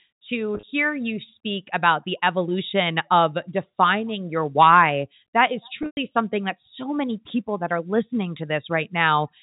to hear you speak about the evolution of defining your why, that is truly something that so many people that are listening to this right now